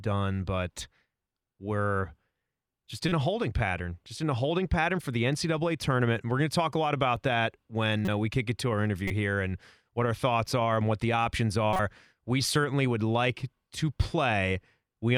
done, but we're just in a holding pattern, just in a holding pattern for the NCAA tournament. And we're going to talk a lot about that when uh, we kick it to our interview here and what our thoughts are and what the options are. We certainly would like to play. We